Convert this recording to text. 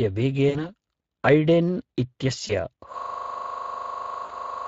वेगेन ऐडेन् इत्यस्य